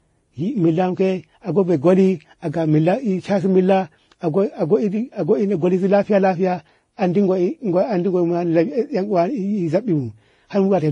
yi milamu ke a gogo goli aka mila sha su mia bulisu lafiya lafiya ande gwaini yunnuwani zabɗibu har mu fatetu